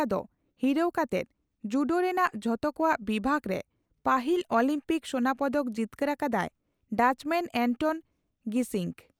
ᱫᱚ ᱦᱤᱨᱟᱹᱣ ᱠᱟᱛᱮᱫ ᱡᱩᱰᱳ ᱨᱮᱱᱟᱜ ᱡᱷᱚᱛᱚ ᱠᱚᱣᱟᱜ ᱵᱤᱵᱷᱟᱜ ᱨᱮ ᱯᱟᱹᱦᱤᱞ ᱚᱞᱤᱢᱯᱤᱠ ᱥᱳᱱᱟᱯᱚᱫᱚᱠ ᱡᱤᱛᱠᱟᱹᱨ ᱟᱠᱟᱫᱟᱭ ᱰᱟᱪᱢᱮᱱ ᱮᱱᱴᱚᱱ ᱜᱤᱥᱤᱝᱠ ᱾